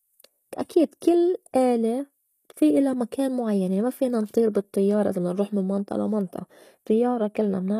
أكيد كل آلة في إلا مكان مُعيّن ما فينا نطير بالطيّارة إذا بدنا نروح من منطئة لا منطئة الطيّارة كلنا